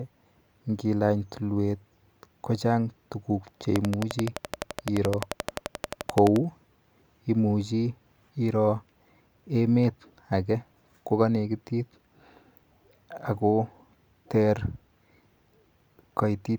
ngilany tulwet ko chang' tuguk che imuchi iro kou, imuchi iro emet age ko kanekitit ako ter kaitityet